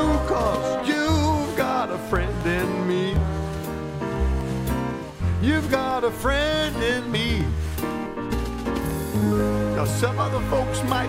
cause you've got a friend in me. You've got a friend in me. Now, some other folks might